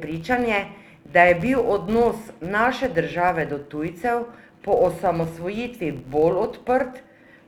prepričanje, da je bil odnos naše države do tujcev po osamosvojitvi bolj odprt,